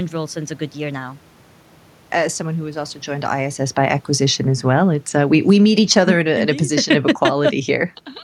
role since a good year now as someone who was also joined ISS by acquisition as well. It's uh, we we meet each other in a, in a position of equality here.